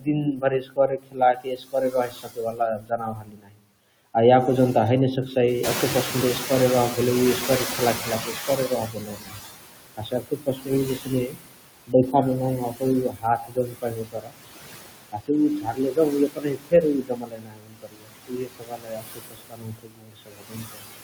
दिन भरी एस्करे खेलाके एस्करे रहे सके वाला जनावर हलिय नाही । अ याको जनत हैने सकसाइ अक्टोपस्न सुन्ते एस्करे रहके भेले उ एस्करे खेला खेलाके एस्करे रहदेलही नाही । हसे अक्टोपस क उ जस्ने डैखान नहिया हसइ उअ हाथ देउनकही ओकरा । हसे उअ झरले जौ एपनही फेरी जमलही नाही हुन्कर उअ । इहे सबह हलई अक्टोपस क अनौठो गुणा सबह देउनकही